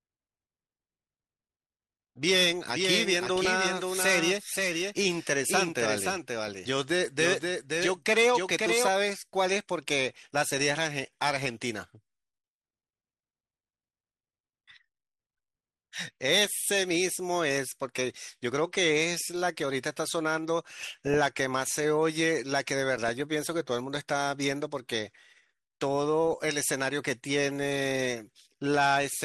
Bien, aquí viendo una serie interesante, ¿vale? Yo, de- de- yo creo que tú sabes cuál es porque la serie es arge- argentina. Ese mismo es, porque yo creo que es la que ahorita está sonando, la que más se oye, la que de verdad yo pienso que todo el mundo está viendo porque todo el escenario que tiene, la